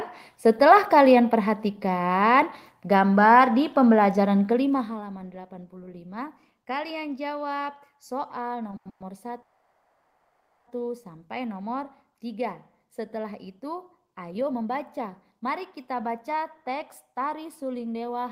Setelah kalian perhatikan gambar di pembelajaran kelima halaman 85, kalian jawab soal nomor 1 sampai nomor 3. Setelah itu, ayo membaca. Mari kita baca teks Tari Suling Dewa